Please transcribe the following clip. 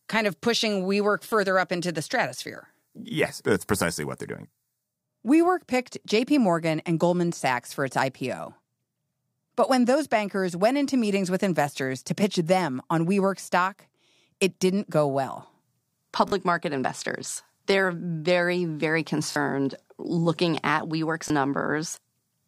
kind of pushing WeWork further up into the stratosphere. Yes, that's precisely what they're doing. WeWork picked JP Morgan and Goldman Sachs for its IPO. But when those bankers went into meetings with investors to pitch them on WeWork stock, it didn't go well. Public market investors, they're very, very concerned looking at WeWork's numbers